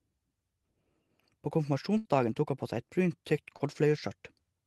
På konfirmasjonsdagen tok han på seg et brunt, tykt kordfløyelsskjørt.